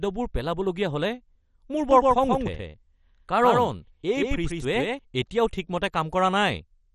খাদ্যবোৰ পেলাবলগীয়া হ’লে মোৰ বৰ খং উঠে কাৰণ এই ফ্ৰিজটোৱে এতিয়াও ঠিকমতে কাম কৰা নাই!